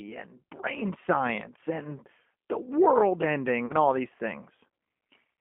and brain science and the world ending all these things.